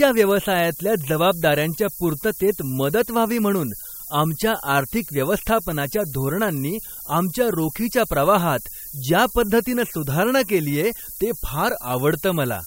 व्यवसायातल्या जबाबदाऱ्यांच्या पूर्ततेत मदत व्हावी म्हणून आमच्या आर्थिक व्यवस्थापनाच्या धोरणांनी आमच्या रोखीच्या प्रवाहात ज्या पद्धतीनं सुधारणा केलीये ते फार आवडतं मला.